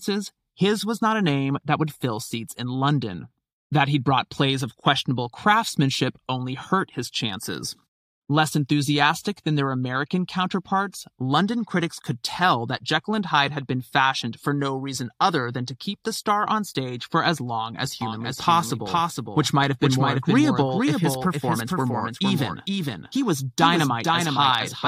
his was not a name that would fill seats in London. That he'd brought plays of questionable craftsmanship only hurt his chances. Less enthusiastic than their American counterparts, London critics could tell that Jekyll and Hyde had been fashioned for no reason other than to keep the star on stage for as long as humanly possible, which might have been more agreeable if his performance were more even. He was dynamite as Hyde, but